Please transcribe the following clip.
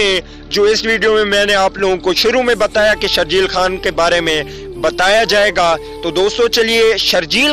में जो इस वीडियो में मैंने आप लोगों को शुरू में बताया कि शर्जील खान के बारे में बताया जाएगा तो दोस्तों चलिए शर्जील